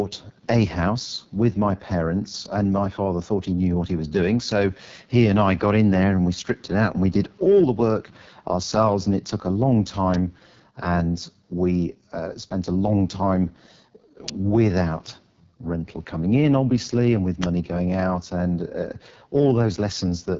bought a house with my parents, and my father thought he knew what he was doing. So he and I got in there and we stripped it out and we did all the work ourselves, and it took a long time. And we uh, spent a long time without rental coming in, obviously, and with money going out, and uh, all those lessons that,